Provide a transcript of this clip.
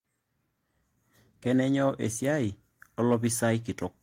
Kanayio esiai olopisaai kitok?